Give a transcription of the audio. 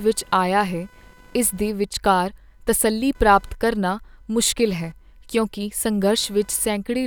ਵਿੱਚ ਆਇਆ ਹੈ ਇਸ ਦੇ ਵਿਚਕਾਰ ਤਸੱਲੀ ਪ੍ਰਾਪਤ ਕਰਨਾ ਮੁਸ਼ਕਿਲ ਹੈ, ਕਿਉਂਕਿ ਸੰਘਰਸ਼ ਵਿੱਚ ਸੈਂਕੜੇ